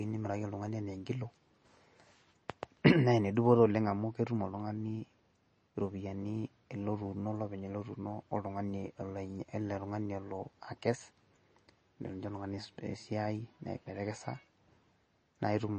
,naa ene dupoto oleng' amu imir oltung'ani iropiyiani.